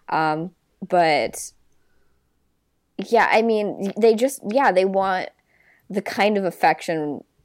Um, but yeah, I mean, they just, yeah, they want the kind of affection